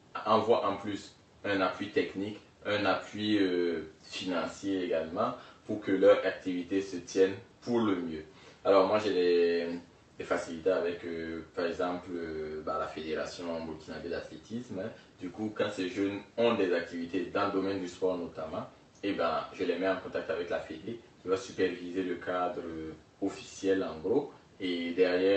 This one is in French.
envoie en plus un appui technique, un appui euh, financier également pour que leur activité se tienne pour le mieux. Alors moi, j'ai des, facilités avec, euh, par exemple, euh, bah, la Fédération burkinabé d'athlétisme. Hein. Du coup, quand ces jeunes ont des activités dans le domaine du sport notamment, et eh ben, je les mets en contact avec la Fédé qui va superviser le cadre officiel en gros et derrière